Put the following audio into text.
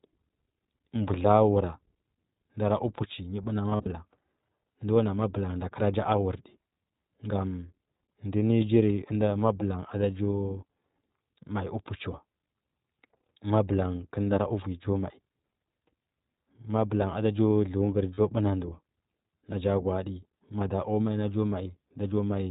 mbudla nda ra əouchi nyi bə na mablang ndo na mablan nda kəra ja a wurdi ngam ndə nyi njiri dnda mbablang ada njo mai ə puchi wa mablang kəl ndara ə vui njo mai mablang ada njo lugərə njo bə na ndə wa na ja gwa. adi mada o main a njo mai da njo lugərə njo bə nan de wa na ja gwa, ad mada o main njo ma da njo bə na ndə wa nan ja gwaadi mai